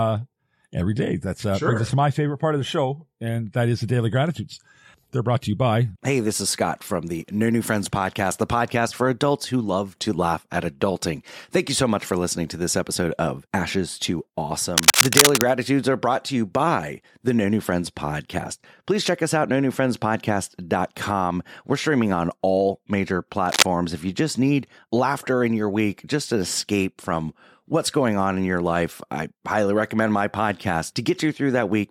uh, every day. That's, uh, sure. brings us to my favorite part of the show. And that is the daily gratitudes. They're brought to you by. Hey, this is Scott from the No New Friends podcast, the podcast for adults who love to laugh at adulting. Thank you so much for listening to this episode of Ashes to Awesome. The daily gratitudes are brought to you by the No New Friends podcast. Please check us out, no new friends podcast.com. We're streaming on all major platforms. If you just need laughter in your week, just an escape from what's going on in your life, I highly recommend my podcast to get you through that week,